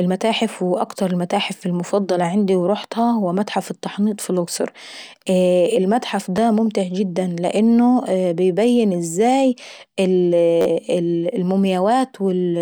المتاحف واكتر المتاحف المفضلة عيندي واللي رحتها هو متحف التحيط في الأقصر. اييه المتحف دا ممتع جدا لانه بيبن ازاي ال المومياوات